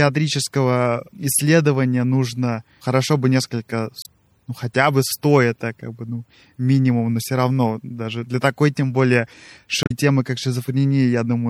психиатрического исследования нужно хорошо бы несколько ну, хотя бы 100 это как бы, ну, минимум, но все равно даже для такой, тем более, широкой темы, как шизофрения, я думаю,